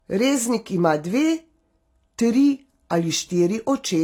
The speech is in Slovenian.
Reznik ima dve, tri ali štiri očesa.